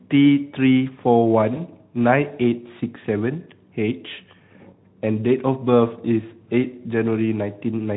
T Three four one nine eight six seven H and date of birth is eight January nineteen